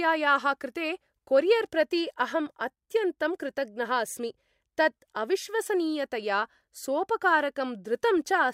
प्रक्रियायाः कृते कोरियर् प्रति अहम् अत्यन्तं कृतज्ञः अस्मि, तत् अविश्वसनीयतया सोपकारकं द्रुतं च